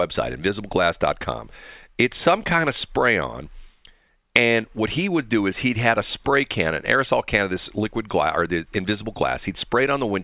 website, invisibleglass.com. It's some kind of spray on. And what he would do is he'd had a spray can, an aerosol can of this liquid glass or the invisible glass. He'd spray it on the